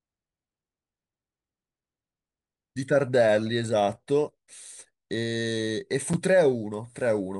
Di Tardelli, esatto. E, e fu 3-1, 3-1.